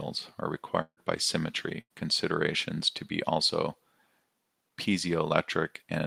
are required by symmetry considerations to be also piezoelectric